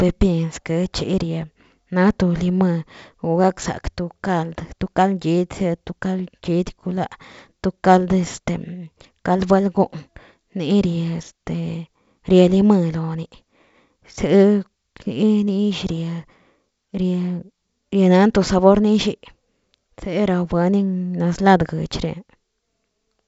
pepin skacheria na to limon wo gaksakꞌ to kald to kadl yetzi to kald guedkolaa to kald este kald bal goon niria este rie limonone se rie- rie- rie rienanto sabornillii será buaning zlagdochre.